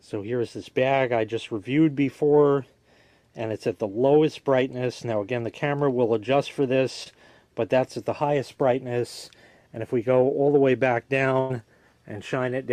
So here's this bag I just reviewed before and it's at the lowest brightness. Now again, the camera will adjust for this, but that's at the highest brightness. And if we go all the way back down and shine it